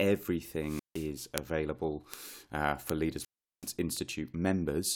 everything is available uh, for Leaders Institute members.